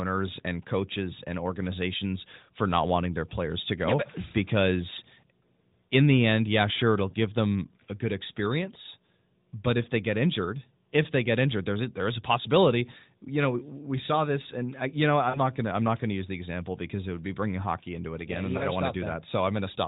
owners and coaches and organizations for not wanting their players to go yeah, because in the end, yeah, sure, it'll give them a good experience, but if they get injured, if they get injured, there's a, there is a possibility. You know, we saw this, and I, you know, I'm not gonna I'm not gonna use the example because it would be bringing hockey into it again, yeah, and don't want to do that. that. So I'm gonna stop.